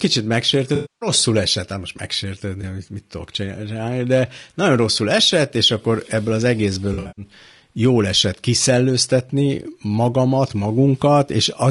kicsit megsértöttem, rosszul esett, hát most megsértődni, amit mit tudok csinálni, de nagyon rosszul esett, és akkor ebből az egészből olyan jól esett kiszellőztetni magamat, magunkat, és az,